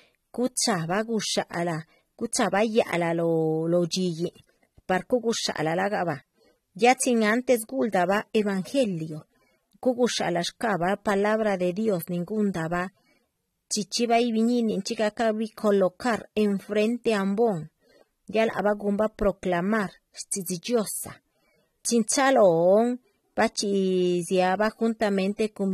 gucháhabah gusha´lac, guchahabah yáac´lah lóho dxíyin. par cuhu gusha´lac lagahbah ya chin antes guhuldabah evangelio cuhu gusha´lac shcabah palabra de dios nin guhundabah chxí chxí bay biñininchxí gahca colocar enfrente. ambon ya lac bah guhunbah proclamar shchxidhxi dhxiózaa chin chalóhon bachxí dziábah juntamente cuhun